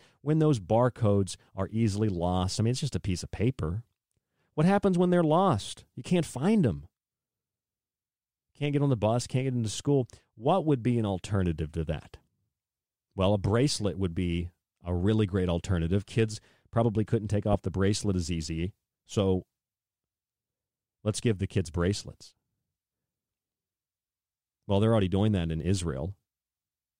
when those barcodes are easily lost? I mean, it's just a piece of paper. What happens when they're lost? You can't find them. Can't get on the bus, can't get into school. What would be an alternative to that? Well, a bracelet would be a really great alternative. Kids Probably couldn't take off the bracelet as easy. So let's give the kids bracelets. Well, they're already doing that in Israel.